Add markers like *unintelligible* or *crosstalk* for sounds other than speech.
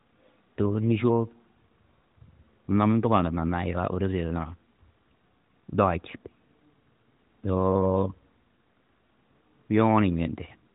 tûgohu nîšoo, anna munduga-ã gunna anna yiga ôroze yidadã doga *unintelligible* yoo yuũ ni njendi.